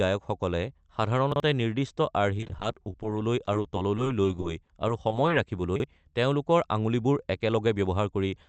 গায়কসকলে সাধাৰণতে নিৰ্দিষ্ট আৰ্হিত হাত ওপৰলৈ আৰু তললৈ লৈ গৈ আৰু সময় ৰাখিবলৈ তেওঁলোকৰ আঙুলিবোৰ একেলগে ব্যৱহাৰ কৰি